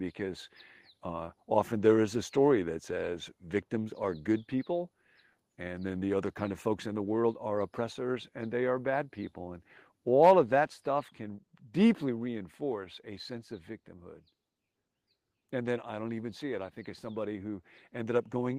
because uh, often there is a story that says victims are good people, and then the other kind of folks in the world are oppressors and they are bad people. And all of that stuff can deeply reinforce a sense of victimhood and then I don't even see it. I think of somebody who ended up going